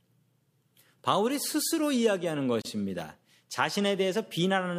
바울이 스스로 이야기하는 것입니다. 자신에 대해서 비난하는